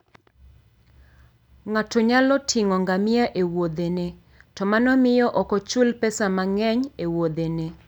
Ng'ato nyalo ting'o ngamia e Wuothene, to mano miyo ok ochul pesa mang'eny e Wuothene.